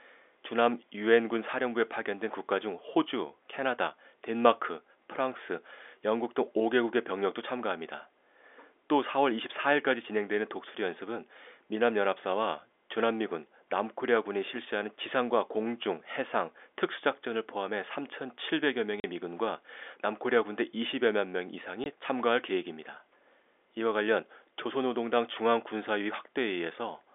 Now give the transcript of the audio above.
주남 유엔군 사령부에 파견된 국가 중 호주, 캐나다, 덴마크, 프랑스, 영국 등 5개국의 병력도 참가합니다. 또 4월 24일까지 진행되는 독수리 연습은 미남연합사와 주남미군, 남코리아군이 실시하는 지상과 공중, 해상, 특수작전을 포함해 3,700여 명의 미군과 남코리아 군대 20여만 명 이상이 참가할 계획입니다. 이와 관련 조선노동당 중앙군사위 확대에 의해서